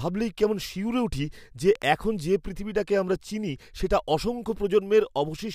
ভাবলেই কেমন শিউরে উঠি যে এখন যে পৃথিবীটাকে আমরা চিনি সেটা অসংখ্য প্রজন্মের